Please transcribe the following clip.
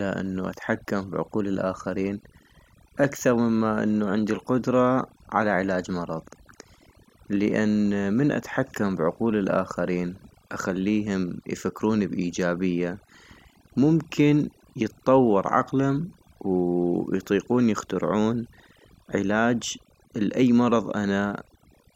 انو اتحكم بعقول الآخرين اكثغ مما انو عندي القدرة على علاج مرض - لان من اتحكم بعقول الآخرين اخليهم يفكرون بايجابية ممكن يطور عقلم ويطيقون يخترعون علاج لأي مرض أنا